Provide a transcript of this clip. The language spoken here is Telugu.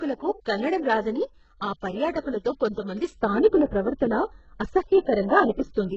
కన్నడం రాదని ఆ పర్యాటకులతో కొంతమంది స్థానికుల ప్రవర్తన అసహ్యకరంగా అనిపిస్తుంది.